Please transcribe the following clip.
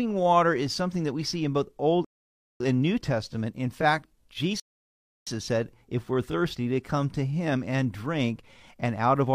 water is something that we see in both Old and New Testament. In fact, Jesus said, If we're thirsty, to come to him and drink, and out of